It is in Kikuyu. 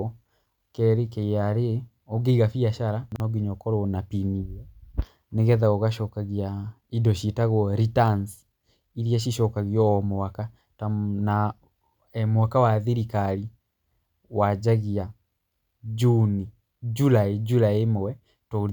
Keerĩ, KRA ũngĩiga biacara no nginya ũkorwo na pin ĩyo nĩgetha ũgacokagia indo ciĩtagwo returns iria cicokagio o mwaka. Ta na mwaka wa thirikari wanjagia June, July July ĩmwe tondũ